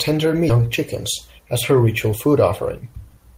tender meat young chickens as her ritual food offering.